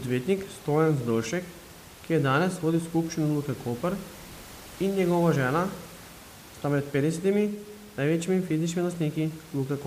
Odvetnik Stojan Zdolšek, ki je danes vodil skupščino Luke Koper, in njegova žena sta med petdesetimi največjimi fizičnimi lastniki Luke